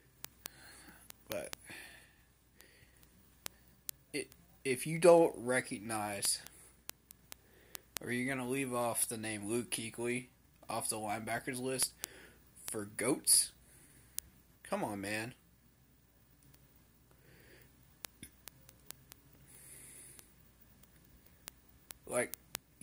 But it, if you don't recognize, or you're going to leave off the name Luke Kuechly off the linebackers list for GOATs, come on, man. Like,